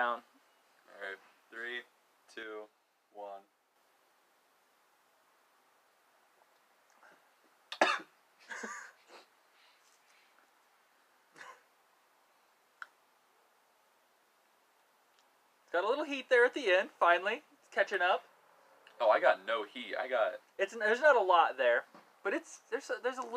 down. All right. Three, two, one. Got a little heat there at the end, finally. It's catching up. Oh, I got no heat. I got. It's there's not a lot there. But it's there's a, there's a